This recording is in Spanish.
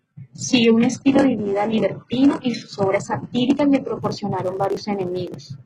Siguió un estilo de vida libertino y sus obras satíricas le proporcionaron varios enemigos.